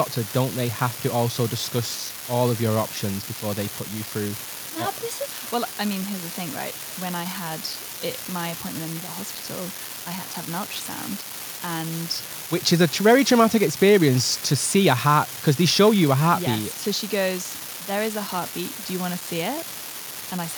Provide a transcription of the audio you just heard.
doctor, don't they have to also discuss all of your options before they put you through? Now, uh, this is, well, I mean, here's the thing, right? When I had it, my appointment in the hospital, I had to have an ultrasound and which is a very traumatic experience to see a heart because they show you a heartbeat. Yes. So she goes, "There is a heartbeat. Do you want to see it?" And I